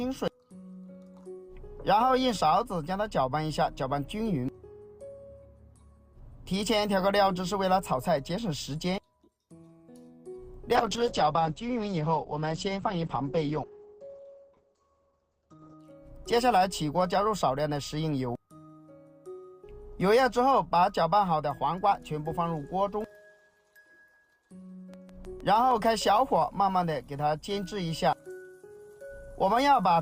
水，然后用勺子将它搅拌一下，搅拌均匀。提前调个料汁是为了炒菜节省时间。料汁搅拌均匀以后，我们先放一旁备用。接下来起锅，加入少量的食用油，油热之后，把搅拌好的黄瓜全部放入锅中。然后开小火，慢慢的给它煎制一下。我们要把